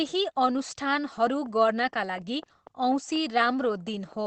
केही अनुष्ठानहरू गर्नाका लागि औँसी राम्रो दिन हो।